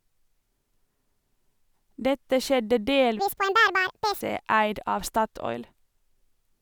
Dette skjedde delvis på en bærbar PC eid av Statoil.